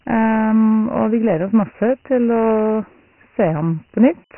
Og vi gleder oss masse til å se ham på nytt.